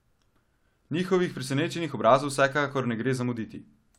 Njihovih presenečenih obrazov vsekakor ne gre zamuditi!